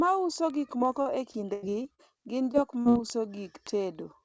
mauso gikmoko e kindegi gin jok mauso gik tedo